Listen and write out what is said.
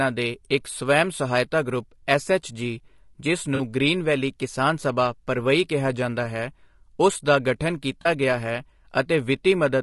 ਦੇ ਇੱਕ ਸਵੈਮ ਸਹਾਇਤਾ ਗਰੁੱਪ ਐੱਸਐੱਚਜੀ ਜਿਸ ਨੂੰ ਗਰੀਨ ਵੈਲੀ ਕਿਸਾਨ ਸਭਾ ਪਰਵਈ ਕਿਹਾ ਜਾਂਦਾ ਹੈ, ਉਸ ਦਾ ਗਠਨ ਕੀਤਾ ਗਿਆ ਹੈ ਅਤੇ ਵਿੱਤੀ ਮਦਦ